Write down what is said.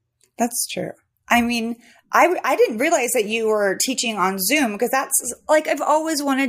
That's true. I mean, I, I didn't realize that you were teaching on Zoom because that's like I've always wanted